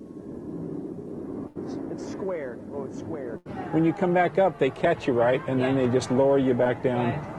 squared, oh, it's squared. When you come back up, they catch you, right? And yeah. then they just lower you back down.